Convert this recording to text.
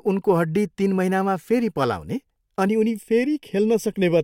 उनको हड्डी तिन महिनामा फेरि पलाउने अनि उनी फेरि खेल्न सक्ने